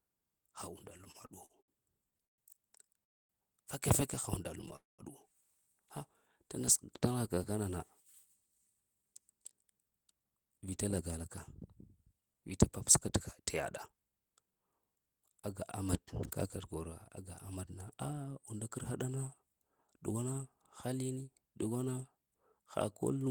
Ha unda lema ɗuwo, fake-fake ha unda lema ɗuwo ah t negh ka kana na, vita la gala ka, vita t papsa ka t yaɗa. Aga ahmad kake t koro, aga ahmad na a unda kərha ɗa na dughwana hahyini ɗugwana ha konuwu